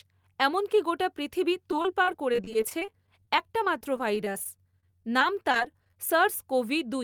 এমনকি গোটা পৃথিবী তোলপাড় করে দিয়েছে একটা মাত্র ভাইরাস, নাম তার সার্স কোভি দুই।